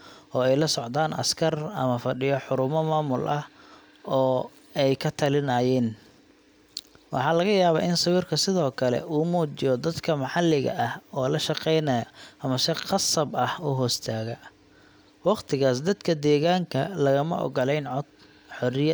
ay la socdaan askar, ama fadhiya xarumo maamul oo ay ka talinayeen. Waxaa laga yaabaa in sawirka sidoo kale uu muujiyo dadka maxalliga ah oo la shaqeynaya ama si khasab ah u hoos taga. Waqtigaas, dadka deegaanka lagama oggolayn cod, xorriyad